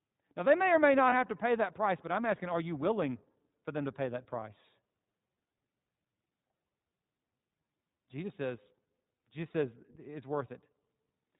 Now, they may or may not have to pay that price, but I'm asking, are you willing for them to pay that price? Jesus says, Jesus says it's worth it.